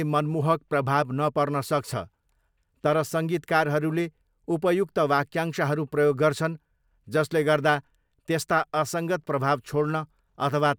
मनमोहक प्रभाव नपर्न सक्छ, तर सङ्गीतकारहरूले उपयुक्त वाक्यांशहरू प्रयोग गर्छन् जसले गर्दा त्यस्ता असङ्गत प्रभाव छोड्न अथवा